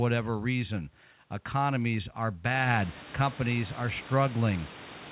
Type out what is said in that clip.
whatever reason. Economies are bad, companies are struggling